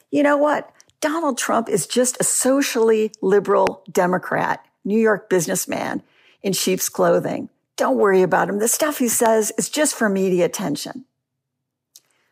You know what? Donald Trump is just a socially liberal Democrat, New York businessman in sheep's clothing. Don't worry about him. The stuff he says is just for media attention.